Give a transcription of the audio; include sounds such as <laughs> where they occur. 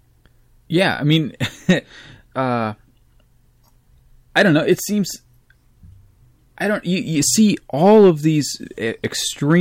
Yeah, I mean, <laughs> uh, I don't know. It seems I don't. You, you see all of these extremely